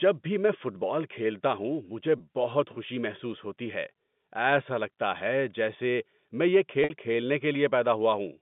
جب بھی میں فٹ بال کھیلتا ہوں، مجھے بہت خوشی محسوس ہوتی ہے۔ ایسا لگتا ہے جیسے میں یہ کھیل کھیلنے کے لیے پیدا ہوا ہوں۔